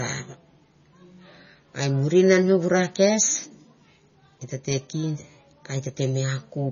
marmar. A i murin an mi vura kes, e kinda, an di ta tsurakia ian